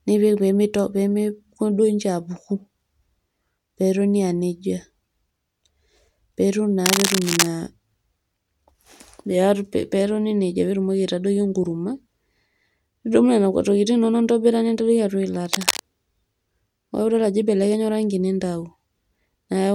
inkiri atua.